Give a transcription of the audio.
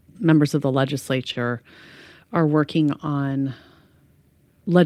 members of the legislature are working on